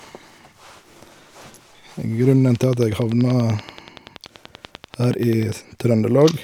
Grunnen til at jeg havna her i Trøndelag